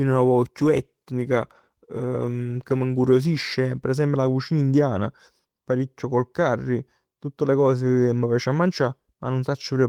nu poc chiù etnica, ca m' incuriosisce. Per esempio la cucina indiana. Parecchio con il curry. Tutt le cose ca m' piace a mangià, ma nun sacc